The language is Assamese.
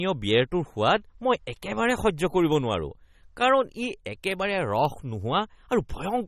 বিয়েৰটোৰ সোৱাদ মই একেবাৰে সহ্য কৰিব নোৱাৰো কাৰণ ই একেবাৰে ৰস নোহোৱা আৰু